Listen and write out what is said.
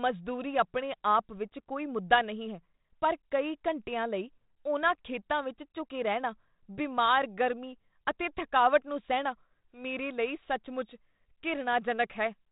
ਮਜ਼ਦੂਰੀ ਆਪਣੇ ਆਪ ਵਿੱਚ ਕੋਈ ਮੁੱਦਾ ਨਹੀਂ ਹੈ, ਪਰ ਕਈ ਘੰਟਿਆਂ ਲਈ ਉਹਨਾਂ ਖੇਤਾਂ ਵਿੱਚ ਝੁਕੇ ਰਹਿਣਾ, ਬਿਮਾਰ ਗਰਮੀ ਅਤੇ ਥਕਾਵਟ ਨੂੰ ਸਹਿਣਾ, ਮੇਰੇ ਲਈ ਸੱਚਮੁੱਚ ਘਿਰਣਾਜਨਕ ਹੈ।